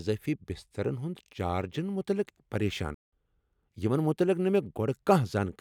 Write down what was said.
اضٲفی بسترن ہنٛد چارجزن متعلق پریشان یمن متعلق نہٕ مےٚ گۄڑٕ کانٛہہ زانٛکٲری